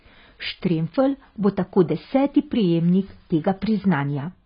Štremfelj bo tako deseti prejemnik tega priznanja.